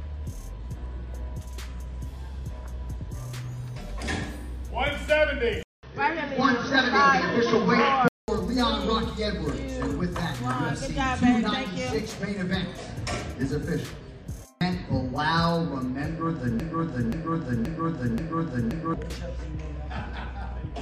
One seventy. One seventy. The official weight for Leon Rocky Edwards, and with that, the UFC two ninety six main event is official remember the